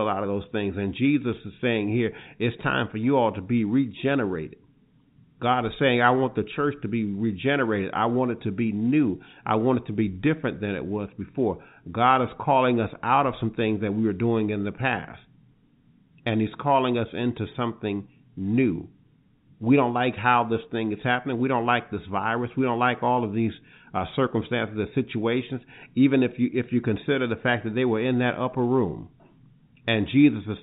a lot of those things. And Jesus is saying here, it's time for you all to be regenerated. God is saying, I want the church to be regenerated. I want it to be new. I want it to be different than it was before. God is calling us out of some things that we were doing in the past. And he's calling us into something new we don't like how this thing is happening. We don't like this virus. We don't like all of these uh, circumstances and situations. Even if you if you consider the fact that they were in that upper room, and Jesus is